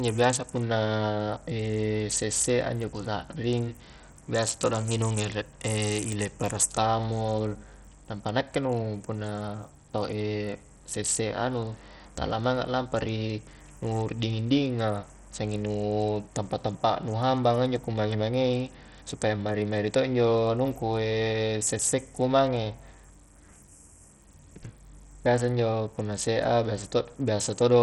injo biasa punna sesse'a injo ku sakring biasa todo angnginung ile perestamol nampa nakke nu punna tau sesse' a nu tala mainga nakke lampa ri nu dinging-dinging a sanging nu tampa-tampa nu hambanga injo ku mange-mange i supaya mari-mari to' injo anungku sesse' ku mange biasa injo punna se' a biasa to' biasa